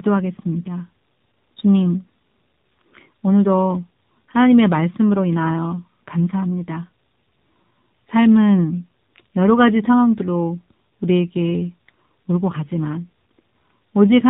기도하겠습니다. 주님, 오늘도 하나님의 말씀으로 인하여 감사합니다. 삶은 여러 가지 상황들로 우리에게 몰고 가지만 오직